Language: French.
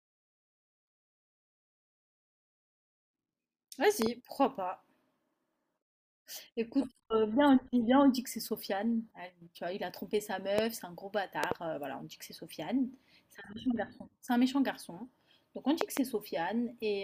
Vas-y, pourquoi pas? Écoute, euh, viens, on dit, viens, on dit que c'est Sofiane. Allez, tu vois, il a trompé sa meuf, c'est un gros bâtard. euh, voilà, on dit que c'est Sofiane. C'est un méchant garçon. C'est un méchant garçon. Donc on dit que c'est Sofiane et